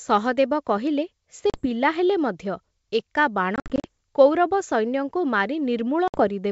ସହଦେବ କହିଲେ, ସେ ପିଲା ହେଲେ ମଧ୍ୟ, ଏକା ବାଣକେ କୌରବ ସୈନ୍ୟଙ୍କୁ ମାରି ନିର୍ମୂଳ କରିଦେବ